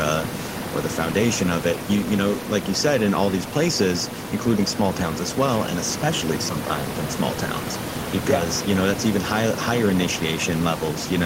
or the foundation of it, you you know, like you said, in all these places, including small towns as well, and especially sometimes in small towns, because yeah. you know that's even high, higher initiation levels. You